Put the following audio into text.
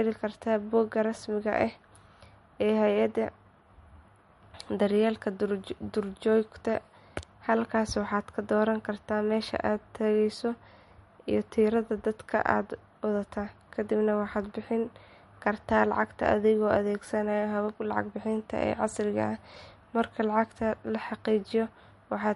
gali kartaa bogga rasmiga ah ee hay’adda daryeelka duurjoogta halkaas waxaad ka dooran kartaa meesha aad tagayso iyo tirada dadka aad wadataa kadib waxaad bixin kartaa lacagta adigoo adeegsanaya hababka lacag bixinta ee casriga ah marka lacagta la xaqiijiyo waxaad